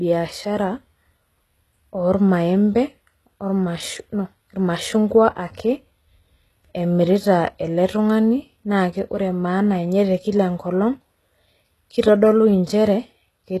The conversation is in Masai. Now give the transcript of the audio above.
biashara oormaembe ormashh  no, irmashungwa ake emirita ele tung'ani naake ore maana enye tekila enkolong' keitodolu inchere ketii